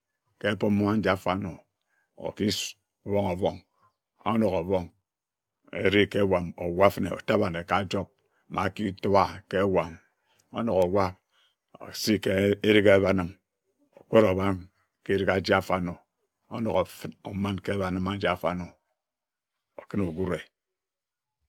ka etomongor njia afanor okis bong onogor obong ere ka ewam owa fene otabe anne ka nchod akitua ka ewam onogor owa osi ka erigi ebamim okure obam ka erigi ajia afanor onogor ofid oman ka ebanim ajia afanor opkun ogure